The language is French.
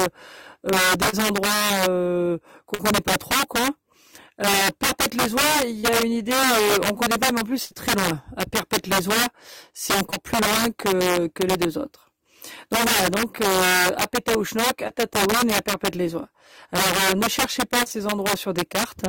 des endroits qu'on connaît pas trop, quoi. Euh, Perpète les oies, il y a une idée, on connaît pas, mais en plus c'est très loin. À Perpète les oies, c'est encore plus loin que les deux autres. Donc voilà, donc euh, à Pétaouchnok, à Tatawin et à Perpète-les-Oies. Alors euh, ne cherchez pas ces endroits sur des cartes,